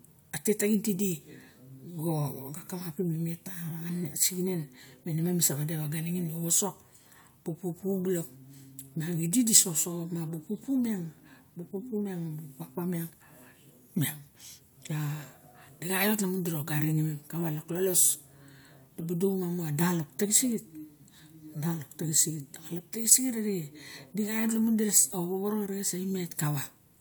ka tet taxin tidi moxo kamapim met tasixinen ma misa vade vaga ningin ma visor ma pupu bilok ma idi di osoxo pupu miang papa miang ma kioy lamun diro garin e mem kava lok lolos dibu duxumst da lok taxisixit a xalap taxisixit arixe di xaiot lamun dira vovoro xerexes savimem kava